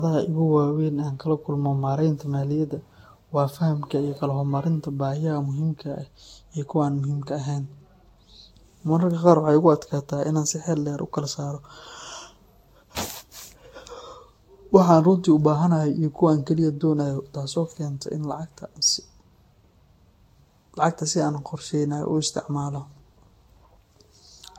iigu waa weyn ee aan kala kulmo maareynta maaliyadda waa fahamka iyo kala hormarinta baahiyaha muhiimka ah iyo kuwa aan muhiimka ahayn. Mararka qaar waxaa igu adkaata in aan si xeel dheer u kala saaro waxa aan runtii u baahanahay iyo waxa aan kaliya doonayo, taas oo keenta in aan lacagta si aan qorsheysnayn u isticmaalo.